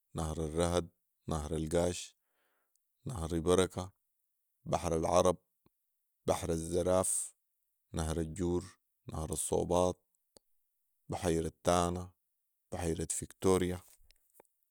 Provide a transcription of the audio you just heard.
نهرالرهد، نهرالقاش ،نهر بركة، بحرالعرب ،بحرالزراف نهرالجور، نهرالسوباط ، بحيرة تانا ، بحيرة فيكتوريا